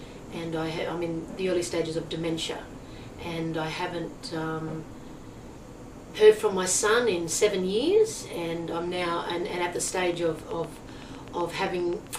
and I am in the early stages of dementia and I haven't um, heard from my son in seven years and I'm now and, and at the stage of, of, of having,